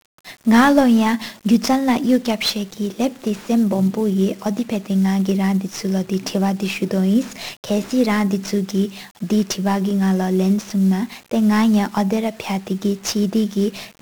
དེ་བ་དེ་བ་དེའོ་ཨིའ་དེའོ་དི་སཻད་ན་ན་ནང་ཡ། འེཡ་ཐའ་དི་གྲེ་དེའ་བོ་ཕྲེ་སེ་་བ་ནརེ་ཨ།